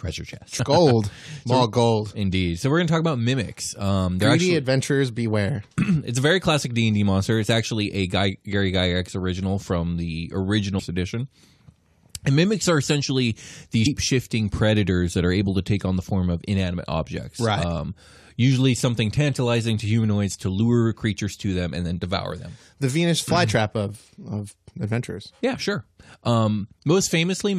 Treasure chest. gold, more gold. Indeed. So we're going to talk about mimics. Um, they're actually, adventurers, beware. it's a very classic D and D monster. It's actually a Guy, Gary Gygax original from the original First Edition. And mimics are essentially these shape shifting predators that are able to take on the form of inanimate objects. Right. Um, usually something tantalizing to humanoids to lure creatures to them and then devour them. The Venus flytrap mm-hmm. of, of adventurers. Yeah, sure. Um, most famously,